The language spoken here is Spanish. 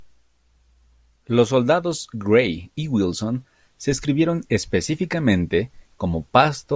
Los soldados Gray y Wilson se escribieron específicamente como "pasto